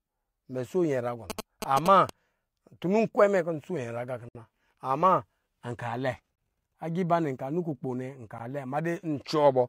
mɛ so nyɛnyra gɔnɔ ama tunu nkwɛ mɛ kɔ n so nyɛnyra mɛ ga kɔ na ama nka lɛ agiiba nɛ nka nɔ kukpo nɛ nka lɛ made ncuwɔ bɔ